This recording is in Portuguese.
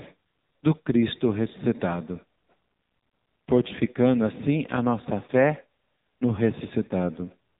do Cristo ressuscitado, fortificando assim a nossa fé no ressuscitado.